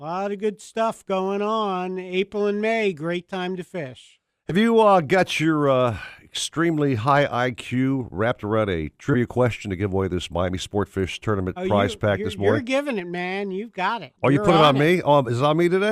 lot of good stuff going on. April and May, great time to fish. Have you uh, got your uh, extremely high IQ wrapped around a trivia question to give away this Miami Sportfish tournament oh, prize you, pack this morning? You're giving it, man. You've got it. Oh, you're you put on it on me? Oh, is it on me today?